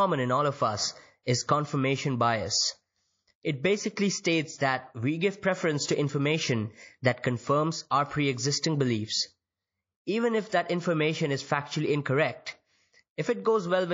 common in all of us, is confirmation bias. It basically states that we give preference to information that confirms our pre existing beliefs. Even if that information is factually incorrect, if it goes well with